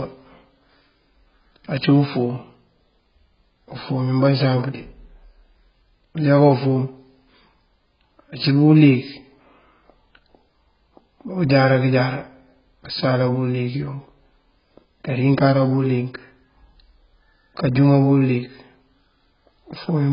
ací ufom, ufom uwí banyësan pëndee. Injáka ufom ací uwí uliyëk oko jára kënjára asala uliyëk yun. Kariŋëkara uwí uliyëk, kanjúŋa uwí uliyëk, ufom